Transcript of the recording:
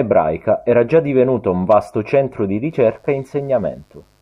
Ebraica era già divenuta un vasto centro di ricerca e insegnamento.